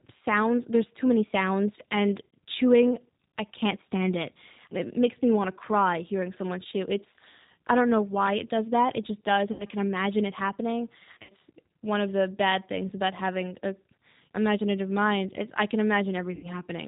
sounds, there's too many sounds, and chewing, I can't stand it. It makes me want to cry hearing someone chew. It's, I don't know why it does that. It just does, and can imagine it happening. It's one of the bad things about having a imaginative mind, it's, I can imagine everything happening.